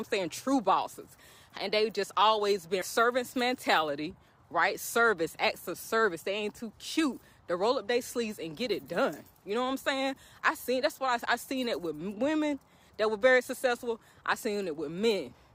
I'm saying, true bosses, and they just always been servant's mentality, right? Service, acts of service. They ain't too cute to roll up their sleeves and get it done. You know what I'm saying? I seen that's why I, I seen it with women that were very successful. I seen it with men